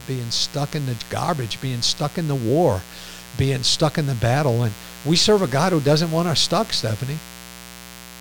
being stuck in the garbage, being stuck in the war, being stuck in the battle. And we serve a God who doesn't want us stuck, Stephanie.